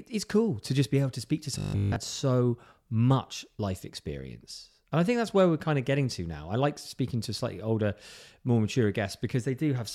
it's cool to just be able to speak to someone who's had so much life experience. And I think that's where we're kind of getting to now. I like speaking to slightly older, more mature guests because they do have